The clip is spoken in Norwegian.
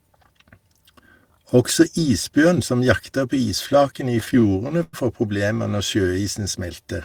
Også isbjørn som jakter på isflakene i fjordene får problemer når sjøisen smelter.